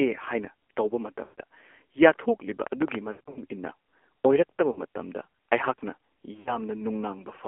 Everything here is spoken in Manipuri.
ꯍꯥꯏꯅ ꯇꯧꯕ ꯃꯇꯝꯗ ꯌꯥꯠꯊꯣꯛꯂꯤꯕ ꯑꯗꯨꯒꯤ ꯃꯇꯨꯡ ꯏꯟꯅ ꯑꯣꯏꯔꯛꯇꯕ ꯃꯇꯝꯗ ꯑꯩꯍꯥꯛꯅ ꯌꯥꯝꯅ ꯅꯨꯡꯅꯥꯡꯕ